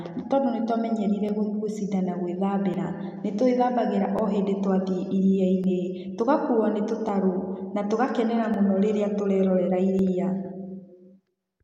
nĩ tondũ nĩ twamenyerire gũcindana gwĩthambĩra, nĩtwĩthambagĩra o hĩndĩ twathiĩ iria-inĩ, tũgakuuo nĩ tũtarũ, na tũgakenerera mũno rĩrĩa tũrerorera iria.